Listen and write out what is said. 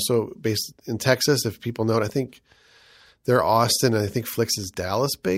also based in Texas. If people know it, I think they're Austin, and I think Flix is Dallas based,